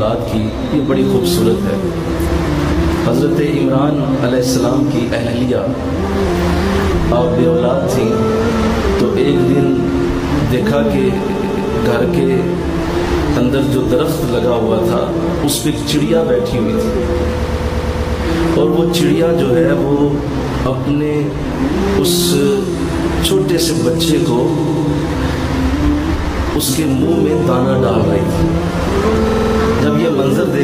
औलाद की ये बड़ी खूबसूरत है हज़रत इमरान आसमाम की अहलिया आप बे औलाद थी तो एक दिन देखा कि घर के अंदर जो दरख्त लगा हुआ था उस पर चिड़िया बैठी हुई थी और वो चिड़िया जो है वो अपने उस छोटे से बच्चे को उसके मुंह में दाना डाल रही थी जब ये मंजर